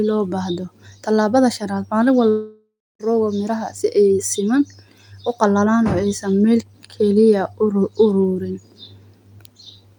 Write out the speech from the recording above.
loo baahdo . Tallabada shanaad; Maalin walbo kugur miraha si ay siman u qallalaan oo meel kaliya u uruurin.